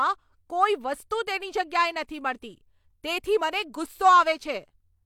કોઈ વસ્તુ તેની જગ્યાએ નથી મળતી, તેથી મને ગુસ્સો આવે છે.